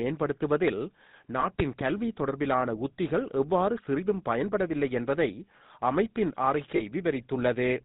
மேம்படுத்துவதில் நாட்டின் கல்வி தொடர்பிலான உத்திகள் எவ்வாறு சிறிதும் பயன்படவில்லை என்பதை அமைப்பின் அறிக்கை விவரித்துள்ளது